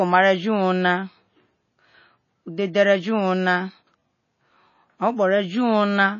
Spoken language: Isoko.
ufuoma re jo uwo na udhedhe re jo uwo na omakpokpo re jo uwo na